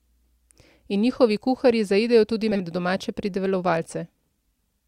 In njihovi kuharji zaidejo tudi med domače pridelovalce.